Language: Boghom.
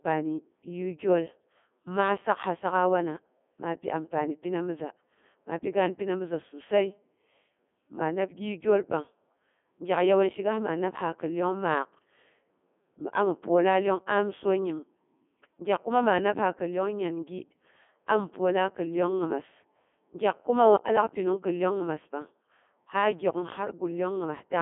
amfani yii gyol. ma sakha sak'a wana, ma pi ampani pina mi za, ma pi gaan pina mi za susai. ma nab yii gyol pang, gyak yawanci gas maa nabsa kin lyong maak, mi ami polla lyong amsonyim, gyak kuma ma nabsa khin lyong ngyagi ami polla kin lyong ngmas, gyak kumawa alak pinung kɨn lyong ngimas pnag ha gyok'ung har gull man lyong ngimas taak